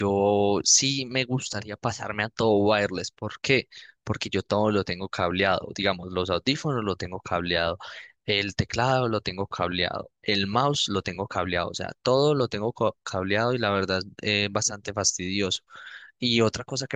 yo sí me gustaría pasarme a todo wireless. ¿Por qué? Porque yo todo lo tengo cableado. Digamos, los audífonos lo tengo cableado. El teclado lo tengo cableado. El mouse lo tengo cableado. O sea, todo lo tengo co- cableado y la verdad es bastante fastidioso. Y otra cosa que